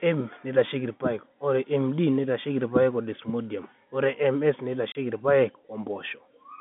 M neitasheiki irpaek, ore MD neitasheiki irpaek o Desmodium, ore MS neitasheiki irpaek o mpoosho.